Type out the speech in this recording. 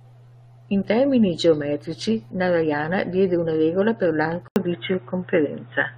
In termini geometrici Narayana diede una regola per l'arco di circonferenza.